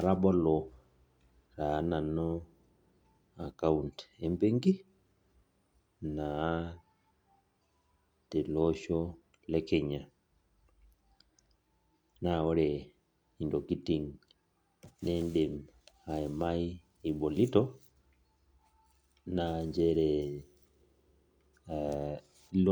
atabolo taa nanu account embenki na teleosho lekenya na ore ntokitin nidim aimai ibolito na ilo